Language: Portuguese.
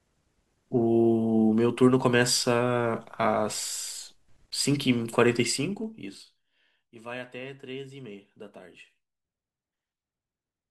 O meu turno começa às cinco e quarenta e cinco, isso. E vai até 13 e meia da tarde.